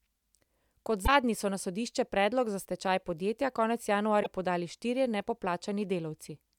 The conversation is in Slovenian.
Kot zadnji so na sodišče predlog za stečaj podjetja konec januarja podali štirje nepoplačani delavci.